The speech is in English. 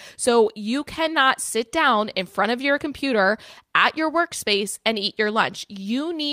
So you cannot sit down in front of your computer at your workspace and eat your lunch. You need